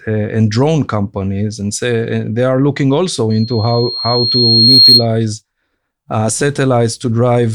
uh, and drone companies and say they are looking also into how how to utilize uh, satellites to drive